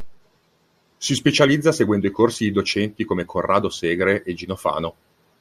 Si specializza seguendo i corsi di docenti come Corrado Segre e Gino Fano.